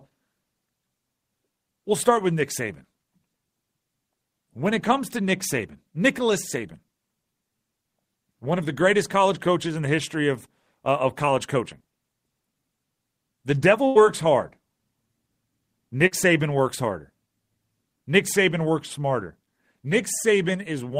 we'll start with Nick Saban. When it comes to Nick Saban, Nicholas Saban, one of the greatest college coaches in the history of, uh, of college coaching, the devil works hard. Nick Saban works harder. Nick Saban works smarter. Nick Saban is one